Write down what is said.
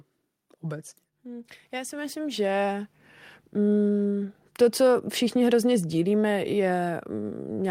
obecně. Hmm, já si myslím, že... Um to, co všichni hrozně sdílíme, je mm,